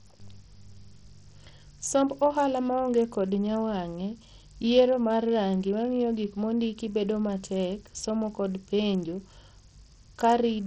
Somb ohala maonge kod nyawang'e, yiero mar rangi mamiyo gik mondiki bedo matek somo kod penjo karidore